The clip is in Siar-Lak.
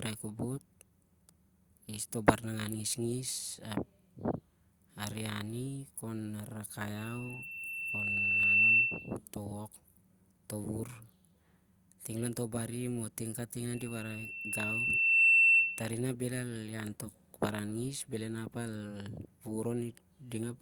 kamkirai kobot, toh baran nangan ngisngis areh iani khon ararakai